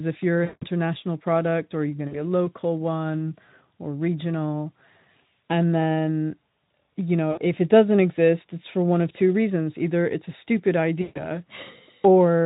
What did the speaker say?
if you're international product or you're going local one or regional and then you know, if it doesn't exist, it's for one of two reasons. Either it's a stupid idea or